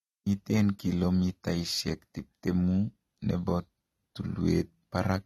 Miten kilomitaisiek tiptemu nebo tulwet barak